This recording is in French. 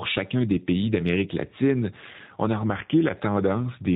chacun des pays d'Amérique latine, on a remarqué la tendance des